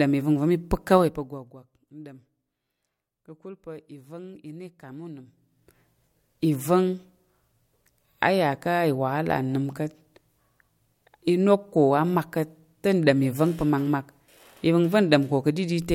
ngdom ivengvo mə pək kawai pa gwakgwak, ngdom kəkul pa ivong ina ikam unəm. ivong aya ka "iwahala" ngnəm kat. Inok ko a makmak. Ivenəngvo ngdom ko kə dədə tə